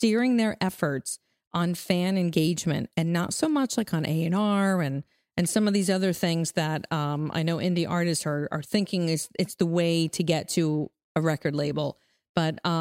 steering their efforts on fan engagement and not so much like on A&R and and some of these other things that um, I know indie artists are are thinking is it's the way to get to a record label but